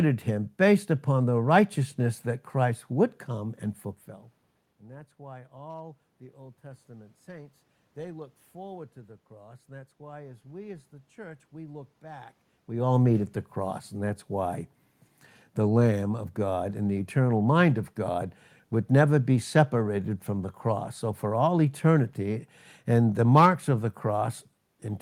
him, based upon the righteousness that Christ would come and fulfill, and that's why all the Old Testament saints, they look forward to the cross. And that's why, as we as the church, we look back. We all meet at the cross. And that's why the Lamb of God and the eternal mind of God would never be separated from the cross. So, for all eternity, and the marks of the cross in